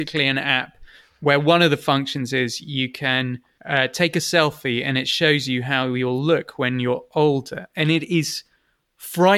an app where one of the functions is you can uh, take a selfie and it shows you how you'll look when you're older. And it is